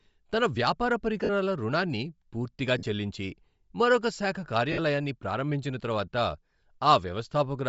తన వ్యాపార పరికరాల రుణాన్ని పూర్తిగా చెల్లించి, మరొక శాఖ కార్యాలయాన్ని ప్రారంభించిన తర్వాత ఆ వ్యవస్థాపకురాలు